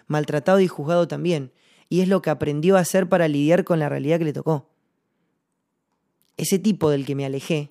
maltratado y juzgado también. Y es lo que aprendió a hacer para lidiar con la realidad que le tocó. Ese tipo del que me alejé